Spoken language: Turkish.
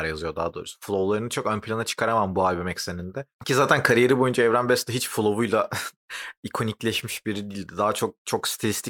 yazıyor daha doğrusu. Flow'larını çok ön plana çıkaramam bu albüm ekseninde. Ki zaten kariyeri boyunca Evren Besta hiç flow'uyla ikonikleşmiş biri değildi. Daha çok çok stilistik